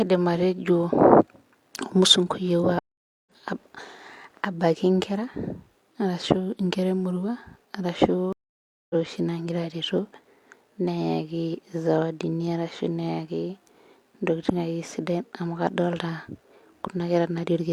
Kaidim atejo ormusunkui oyeuo abaiki nkera, arashu nkera emurua arashu oshi naagira aretu, neyaki sawadini ashu neyaki akeyie ntokiting sidain amu kadolita Kuna kera natii